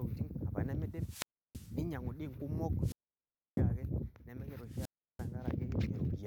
intokiting' apa nemiidim neinyang'uni inkumok oshiiake nemenyorr tenkaraki iropiyiani